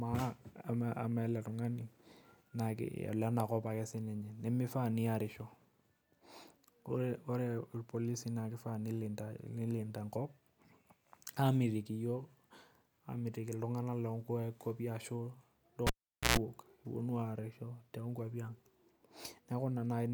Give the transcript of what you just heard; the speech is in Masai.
amaa ele tungani naa olenakop ake sininye, mifaa niarisho. Ore ilpolisi naa kifaa nilinta enkop amitiki iyiook Iltunganak loonkuapi ashu iltunganak aruok ooponu aarisho toonkuapi aang'. Neeku ina naai